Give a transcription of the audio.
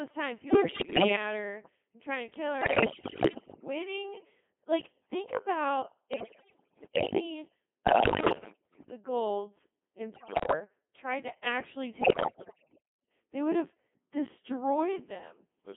this time, people are shooting at her and trying to kill her. she's just winning. Like, think about if any of the golds in power tried to actually take out the red hand, they would have destroyed them. That's